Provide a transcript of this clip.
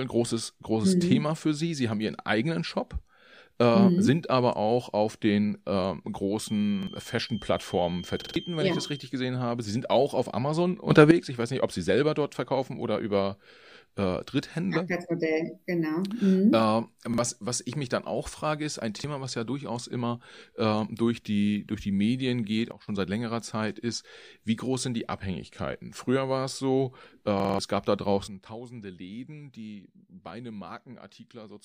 großes großes mhm. Thema für sie. Sie haben ihren eigenen Shop. Äh, mhm. sind aber auch auf den äh, großen Fashion-Plattformen vertreten, wenn ja. ich das richtig gesehen habe. Sie sind auch auf Amazon unterwegs. Ich weiß nicht, ob sie selber dort verkaufen oder über äh, Dritthändler. Abwärtsmodell, genau. Mhm. Äh, was, was ich mich dann auch frage, ist ein Thema, was ja durchaus immer äh, durch, die, durch die Medien geht, auch schon seit längerer Zeit, ist, wie groß sind die Abhängigkeiten? Früher war es so, äh, es gab da draußen tausende Läden, die beide Markenartikler